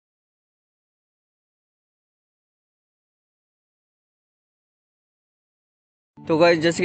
तो गाइस जैसे